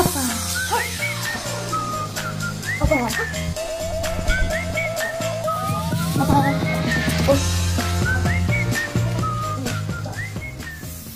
Опа. Опа. Опа. Опа.